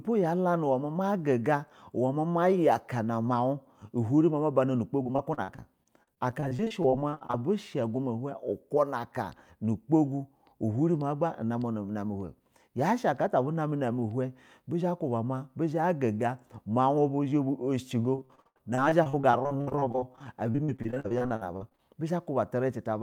ma guga uwa ma ma ya talagu ma guga uma ma maya aka nu mawu hurɛ ma mabana nu ugbo ga ma yanka aka zhishɛ abu shɛ aguma uhin iyi aka nu ugbogu uhuri ma gba na ma na ma na ami uhin yashɛ aka at abu na mi na a mi uhin bizha ku bama mawu bu zha ma bu oshiji go na azha a huga ruhu rubu abi ma pi iyi na abu zha ba da na ba bizha abu mapi iyi na aba zha ba da na aba bizha ba kuba trici ta